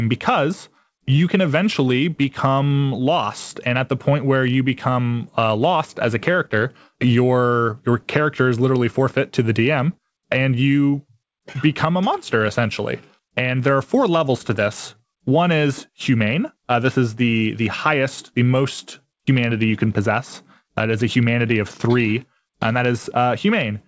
because you can eventually become lost. And at the point where you become uh, lost as a character, your your character is literally forfeit to the DM, and you become a monster essentially. And there are four levels to this. One is humane. Uh, this is the the highest, the most humanity you can possess. That is a humanity of three, and that is uh, humane.